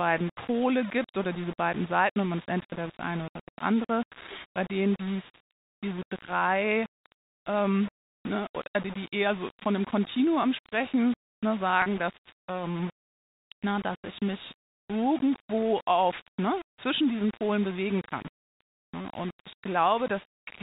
beiden Pole gibt oder diese beiden Seiten und man ist entweder das eine oder das andere. Bei denen, die diese drei ähm, ne, oder die, die eher so von einem Kontinuum sprechen, ne, sagen, dass, ähm, na, dass ich mich irgendwo auf, ne, zwischen diesen Polen bewegen kann. Ne? Und ich glaube, das